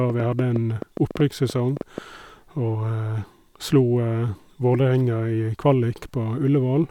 vi hadde en opprykkssesong og slo Vålerenga i kvalik på Ullevål.